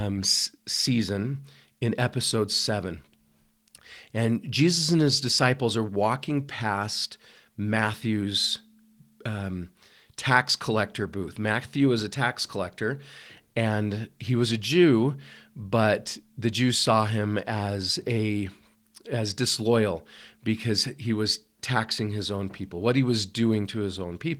um, s- season in episode seven. And Jesus and his disciples are walking past Matthew's um, tax collector booth. Matthew is a tax collector, and he was a Jew, but the Jews saw him as a as disloyal because he was taxing his own people, what he was doing to his own people.